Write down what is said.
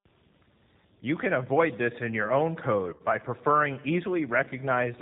You can avoid this in your own code by preferring easily recognized